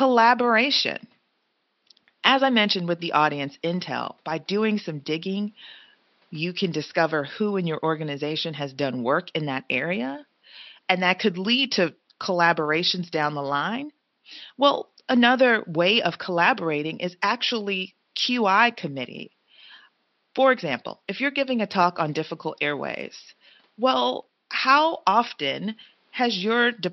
collaboration. As I mentioned with the audience intel, by doing some digging, you can discover who in your organization has done work in that area. And that could lead to collaborations down the line. Well, another way of collaborating is actually QI committee. For example, if you're giving a talk on difficult airways, well, how often has your